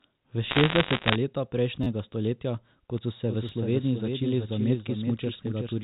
V šestdeseta leta prejšnjega stoletja, ko so se v Sloveniji začeli zametki smučarskega